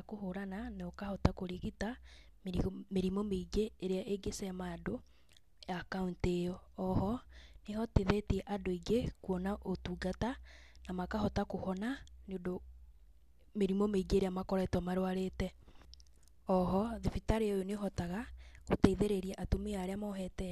kũhũrana, na ũkahota kũrigita mĩrimu mĩingĩ ĩrĩa ĩngĩcema andũ a kauntĩ ĩyo. Oho, nĩ ĩhotithĩtie andũ aingĩ kwona ũtungata na makahota kũhona nĩ ũndũ mĩrimu mĩingĩ ĩrĩa makoretwo marwarĩte. Oho, thibitarĩ ũyũ nĩ ũhotaga gũteithĩrĩria atumia arĩa mohete